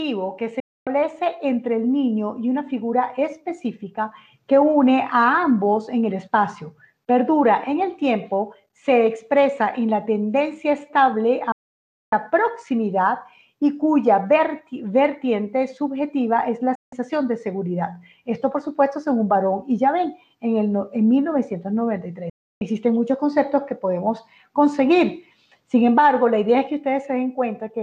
que se establece entre el niño y una figura específica que une a ambos en el espacio, perdura en el tiempo se expresa en la tendencia estable a la proximidad y cuya vertiente subjetiva es la sensación de seguridad. Esto, por supuesto, un varón y ya ven, en, el en 1993. Existen muchos conceptos que podemos conseguir. Sin embargo, la idea es que ustedes se den cuenta que